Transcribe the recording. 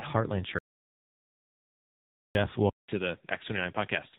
Heartland Church Jeff, welcome to the Acts 29 podcast.